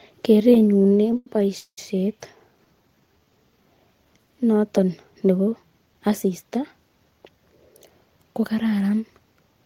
Kerneyn en boisiet noton nebo asista ko kararan